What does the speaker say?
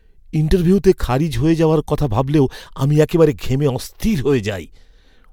ইন্টারভিউতে খারিজ হয়ে যাওয়ার কথা ভাবলেও আমি একেবারে ঘেমে অস্থির হয়ে যাই।